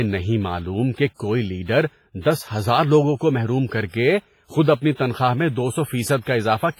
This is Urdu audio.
نہیں معلوم کہ کوئی لیڈر دس ہزار لوگوں کو محروم کرکے خود اپنی تنخواہ میں دو سو فیصد کا اضافہ